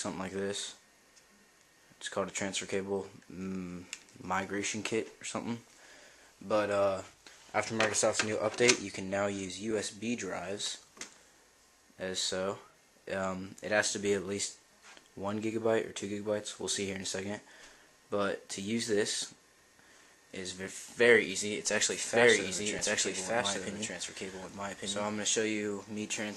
something like this. It's called a transfer cable mm, migration kit or something. But uh, after Microsoft's new update, you can now use USB drives as so. Um, it has to be at least 1 gigabyte or 2 gigabytes. We'll see here in a second. But to use this is very easy. It's actually faster than the transfer cable in my opinion. So I'm going to show you me